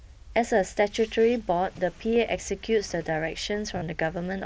as a statutory board the P A executes the directions from the government